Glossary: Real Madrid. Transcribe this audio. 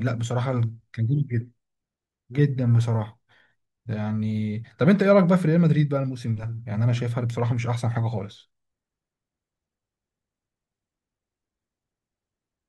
لا بصراحه كان جامد جدا جدا بصراحه يعني طب انت ايه رايك بقى في ريال مدريد بقى الموسم ده يعني انا شايفها بصراحه مش احسن حاجه خالص